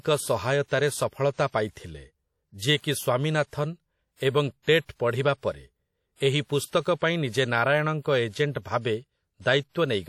ସହାୟତାରେ ସଫଳତା ପାଇଥିଲେ, ଯିଏକି ସ୍ୱାମୀନାଥନ୍ ଏବଂ ଟେଟ୍ ପଢ଼ିବା ପରେ ଏହି ପୁସ୍ତକ ପାଇଁ ନିଜେ ନାରାୟଣଙ୍କ ଏଜେଣ୍ଟ ଭାବେ ଦାୟିତ୍ୱ